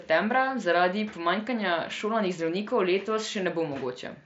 septembra zaradi pomanjkanja šolanih zdravnikov letos še ne bo mogoče.